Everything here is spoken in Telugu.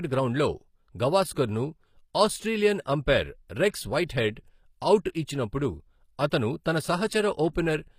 గ్రౌండ్లో, గవాస్కర్ను Australian umpire Rex Whitehead out ఇచ్చినప్పుడు, అతను తన సహచర ఓపెనర్